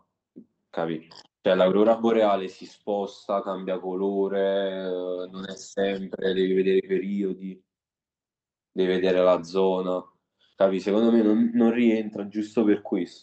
capì? Cioè, l'aurora boreale si sposta, cambia colore, eh, non è sempre, devi vedere i periodi devi vedere la zona. Capi? Secondo me non, non rientra giusto per questo,